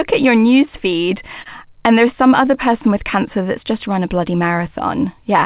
look at your news feed and there's some other person with cancer that's just run a bloody marathon. Yeah,